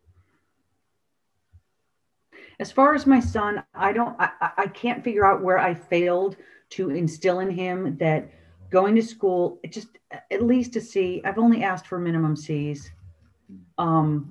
As far as my son, I don't I, I can't figure out where I failed to instill in him that going to school just at least to see i've only asked for minimum c's mm. um,